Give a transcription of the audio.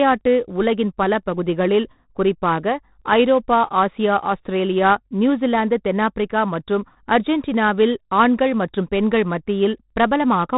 விளையாட்டு உலகின் பல பகுதிகளில், குறிப்பாக ஐரோப்பா, ஆசியா, ஆஸ்திரேலியா, நியூசிலாந்து, தென்னாப்பிரிக்கா மற்றும் அர்ஜென்டினாவில் ஆண்கள் மற்றும் பெண்கள் மத்தியில் பிரபலமாக